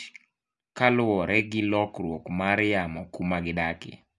kaluore gi lokruok mar yamo kumagidakieye